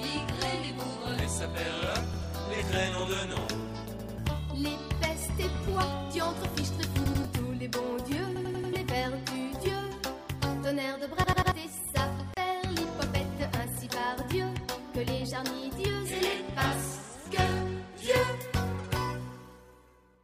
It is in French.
Les pestes et poids, diantre, fiche, tréfoutre, tous les bons dieux, tous les vers du Dieu. Tonnerre de Brest et sa perle, l'hypopète, ainsi par Dieu, que les charniers dieux et les